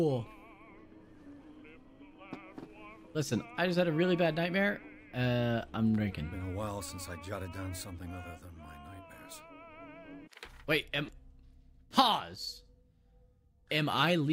Listen, I just had a really bad nightmare uh, I'm drinking. It's been a while since I jotted down something other than my nightmares. Wait, am... Pause. Am I